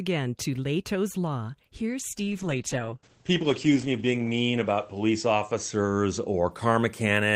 again to Leto's Law. Here's Steve Leto. People accuse me of being mean about police officers or car mechanics